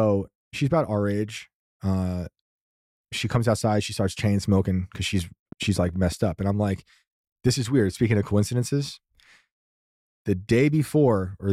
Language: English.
So she's about our age. Uh, she comes outside, she starts chain smoking because she's she's like messed up, and I'm like, this is weird. Speaking of coincidences, the day before or